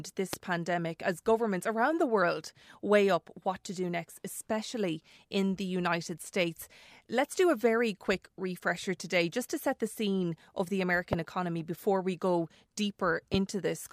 this pandemic as governments around the world weigh up what to do next, especially in the United States. Let's do a very quick refresher today just to set the scene of the American economy before we go deeper into this because